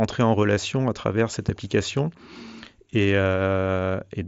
entrer en relation à travers cette application. Et,